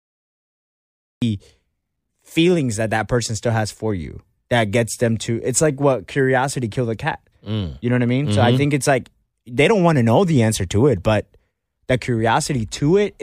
the feelings that that person still has for you that gets them to it's like what curiosity killed the cat. Mm. You know what I mean? Mm-hmm. So I mm-hmm. think it's like they don't want to know the answer to it, but that curiosity to it